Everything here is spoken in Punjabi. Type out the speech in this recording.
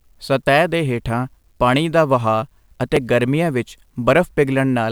ਸਤਹ ਦੇ ਹੇਠਾਂ ਪਾਣੀ ਦਾ ਵਹਾਅ ਅਤੇ ਗਰਮੀਆਂ ਵਿੱਚ ਬਰਫ਼ ਪਿਘਲਣ ਨਾਲ